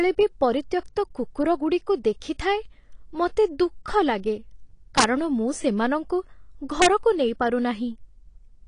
ବି ପରିତ୍ୟକ୍ତ କୁକୁରଗୁଡ଼ିକୁ ଦେଖିଥାଏ ମୋତେ ଦୁଃଖ ଲାଗେ, କାରଣ ମୁଁ ସେମାନଙ୍କୁ ଘରକୁ ନେଇପାରୁନାହିଁ ।